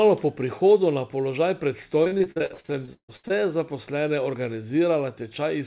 po prihodu na položaj predstojnice sem za vse zaposlene organizirala tečaj iz